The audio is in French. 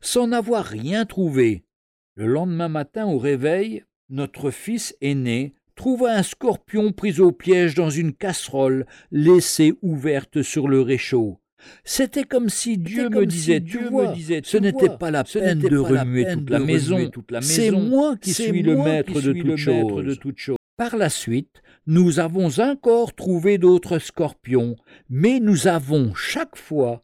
sans n'avoir rien trouvé. Le lendemain matin au réveil, notre fils aîné trouva un scorpion pris au piège dans une casserole laissée ouverte sur le réchaud. C'était comme si Dieu me disait Tu vois, ce n'était pas la peine de remuer toute la maison, c'est moi qui suis le maître de toutes choses. Par la suite, nous avons encore trouvé d'autres scorpions, mais nous avons chaque fois